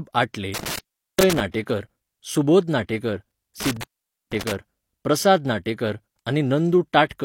आटले, नाटेकर, सुबोध नाटेकर, प्रसाद नाटेकर आनी नंदू टाटकर